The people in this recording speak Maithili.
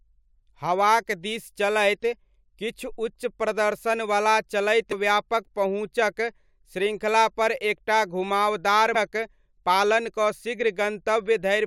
हवाक दिस चलैत, किछु उच्च प्रदर्शनवला चलैत व्यापक पहुँचक श्रृङ्खलापर एक टा घुमावदार मार्गक पालन कऽ शीघ्र गन्तव्य धरि